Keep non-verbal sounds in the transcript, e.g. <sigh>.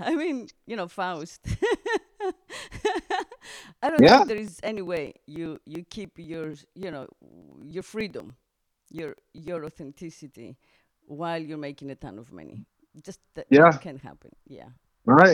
I mean, you know, Faust. <laughs> I don't yeah. think there is any way you you keep your you know your freedom, your your authenticity, while you're making a ton of money. Just that yeah. can happen. Yeah. Right.